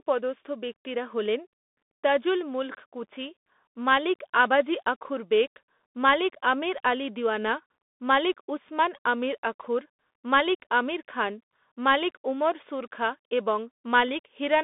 উচ্চপদস্থ ব্যক্তিরা হলেন তাজুল মুল্ক কুচি, মালিক আবাজী আখুর বেক, মালিক আমির আলী দিওয়ানা, মালিক উসমান আমির আখুর, মালিক আমির খান, মালিক উমর সুরখা এবং মালিক